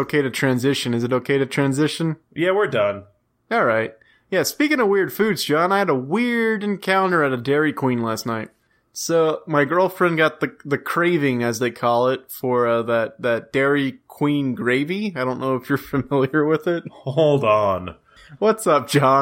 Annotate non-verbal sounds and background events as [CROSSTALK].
okay to transition. Is it okay to transition? Yeah, we're done. All right. Yeah, speaking of weird foods, John, I had a weird encounter at a Dairy Queen last night. So my girlfriend got the the craving, as they call it, for uh, that that Dairy Queen gravy. I don't know if you're [LAUGHS] familiar with it. Hold on. What's up, John?